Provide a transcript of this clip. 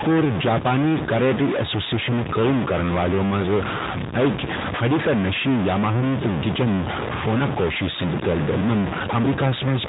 كو٘ر، جاپٲنی karate association قٲیِم كرن والیو منزٕ اكہِ ہِدیٹكا نَشی یاماہن تہٕ گِچِن فوناكوشی سندِ طالب علمن ، امریكاہس منز